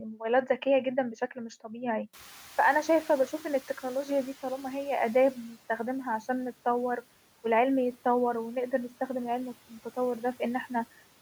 موبايلات ذكية جدا بشكل مش طبيعي فأنا شايفة بشوف إن التكنولوجيا دي طالما هي أداة بنستخدمها عشان نتطور والعلم يتطور ونقدر نستخدم العلم المت- المتطور ده في إن احنا